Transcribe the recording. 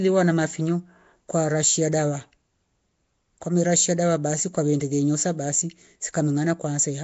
wana mafinyo kwa rashia dawa kwami rashia dawa ukavendele nyosa basi sika minanga kwa hanse